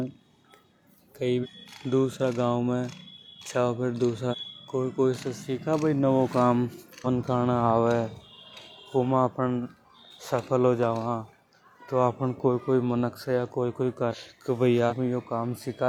कई दूसरा गांव में ,या दूसरा कोई कोई से सीखा भई नावों काम, मनका ने आवे जीमे आपन सफल हो जावा। तो आपन कोई कोई मानक, के भय में यो काम सिखा